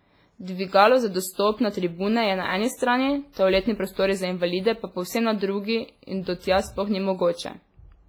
Dvigalo za dostop na tribune je na eni strani, toaletni prostori za invalide pa povsem na drugi in do tja sploh ni mogoče.